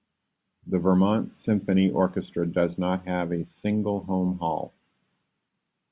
The Vermont Symphony Orchestra does not have a single home hall.